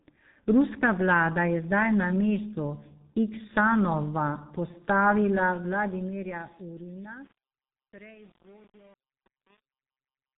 Ruska vlada je zdaj na mesto Iksanova postavila Vladimirja Urina, prej vodjo uglednega